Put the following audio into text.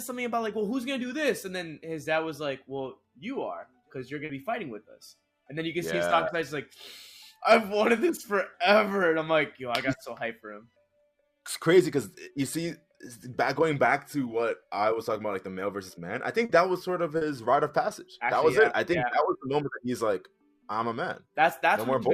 something about like, well, who's gonna do this? And then his dad was like, well, you are because you're gonna be fighting with us. And then you can see yeah. Sokka's like, I've wanted this forever, and I'm like, yo, I got so hyped for him. It's crazy because you see back going back to what I was talking about, like the male versus man. I think that was sort of his rite of passage. Actually, that was yeah, it. I think yeah. that was the moment that he's like, "I'm a man." That's that's no what he's been